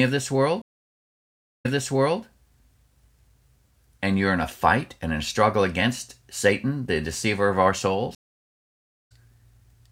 of this world and you're in a fight and in a struggle against Satan, the deceiver of our souls,